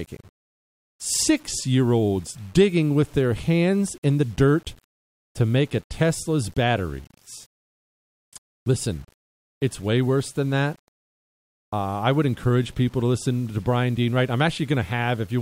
Six year olds digging with their hands in the dirt to make a Tesla's batteries. Listen, it's way worse than that. Uh, I would encourage people to listen to Bryan Dean Wright, I'm actually going to have, if you